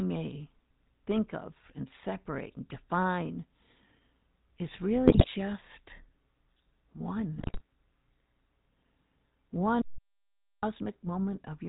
may think of and separate and define is really just one. One cosmic moment of